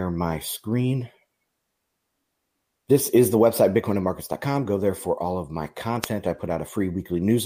my screen. This is the website, bitcoinandmarkets.com. Go there for all of my content. I put out a free weekly newsletter